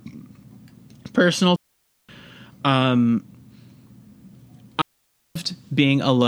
personal Um, loved being